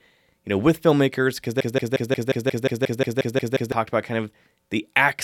you know, with filmmakers because they're talked about kind of the